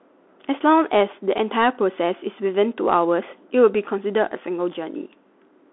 as long as the entire process is within two hours it will be considered a single journey